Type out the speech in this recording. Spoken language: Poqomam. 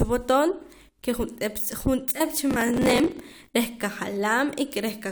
cha botoon ke juntz'ep juntz'ep cha mas nim reh qajalam y ke reh